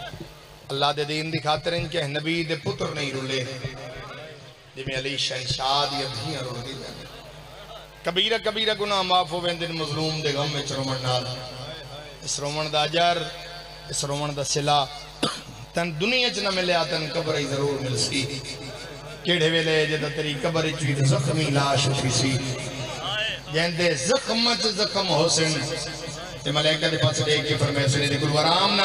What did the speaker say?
اللہ دے دین دی خاطر ان کے نبی دے پتر نہیں رولے جی علی شہنشاہ دیا دھیاں رولے دی